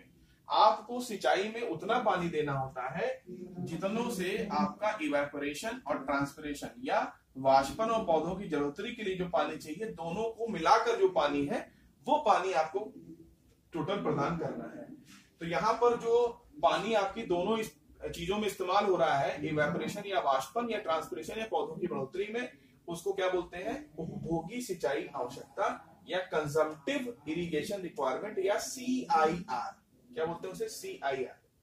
में आपको सिंचाई में उतना पानी देना होता है जितनों से आपका इवेपोरेशन और ट्रांसपरेशन या वाष्पन और पौधों की जड़ोतरी के लिए जो पानी चाहिए दोनों को मिलाकर जो पानी है वो पानी आपको टोटल प्रदान करना है तो यहाँ पर जो पानी आपकी दोनों चीजों में इस्तेमाल हो रहा है इवेपोरेशन या वाष्पन या ट्रांसपरेशन या पौधों की बढ़ोतरी में उसको क्या बोलते हैं उपभोगी सिंचाई आवश्यकता या कंजम्पटिव इरिगेशन रिक्वायरमेंट या सी आई आर क्या बोलते हैं उसे सी आई आर